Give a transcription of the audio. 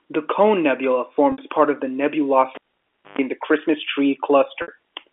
The Cone Nebula forms part of the nebulosity the Christmas Tree Cluster.